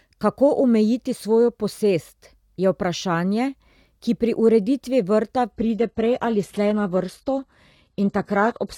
Kako omejiti svojo posest, je vprašanje, ki pri ureditvi vrta pride prej ali slej na vrsto, in takrat